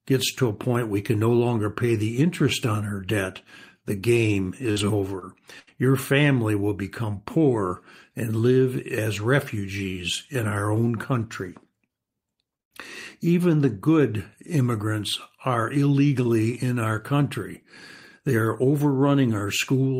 gets to a point we can no longer pay the interest on our debt, the game is over. Your family will become poor and live as refugees in our own country. Even the good immigrants are illegally in our country. They are overrunning our schools,